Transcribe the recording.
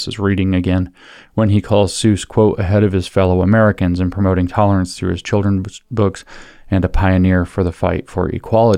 is reading again when he calls Seuss, quote, ahead of his fellow Americans in promoting tolerance through his children's books and a pioneer for the fight for equality.